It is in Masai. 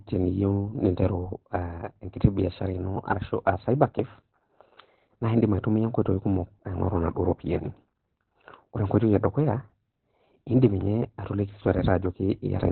teniyieu ninteru enkiti biashara ino arashu a cyber cafe naa indim aitumia nkoitoi kumok atumie iropiyiani. Ore enkoitoi edukuya , indim ninye niliki ilchoreta aliki ajoki iyata